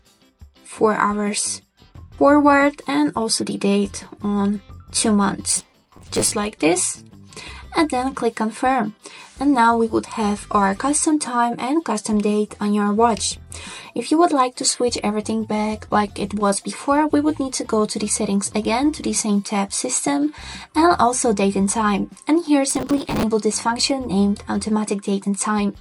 4 hours forward and also the date on 2 months. Just like this. And then click confirm and now we would have our custom time and custom date on your watch. If you would like to switch everything back like it was before, we would need to go to the settings again to the same tab system and also date and time. And here simply enable this function named automatic date and time